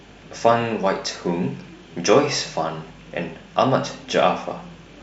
Phan Wait Hong Joyce fan and Ahmad Jaafar